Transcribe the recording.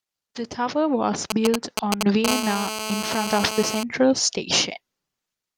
The tower was built on Weena in front of the Central station.